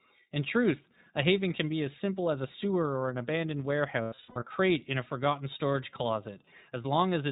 In truth, a haven can be as simple as a sewer or an abandoned warehouse or a crate in a forgotten storage closet, as long as it